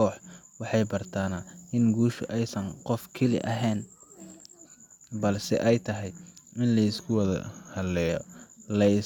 koox, waxay bartaan in guusha aysan qof keli ahi keeni karin, balse ay tahay in la isku halleeyo, la